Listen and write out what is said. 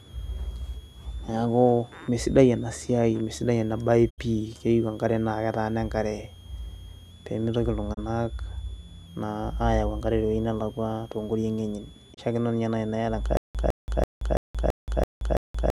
niaku mesidai ena siai misidai ena baye pii keyieu enkare naa ketaana enkare pemitoki iltung'anak naa ayau enkare tewueji nelakua tonkoriong'i enye kishiakino ninye naaji tenaa iyata engarri